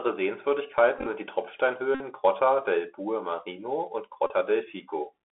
Sehenswürdigkeiten sind die Tropfsteinhöhlen "Grotta del Bue Marino" und "Grotta del Fico".